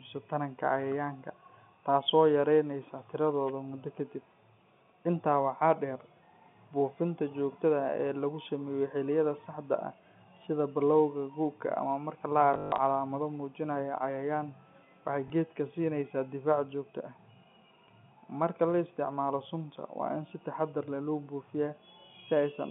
taranka cayayaanka, taas oo yaraynaysa tiradooda muddo kadib. Intaa waxaa dheer, buufinta joogtada ah ee lagu sameeyo xilliyada saxda ah sida bilowga gu’ga ama marka la arko calaamado muujinaya cayayaan, waxay geedka siinaysaa difaac joogto ah. Marka la isticmaalayo sunta, waa in si taxaddar leh loo buufiyaa si aysan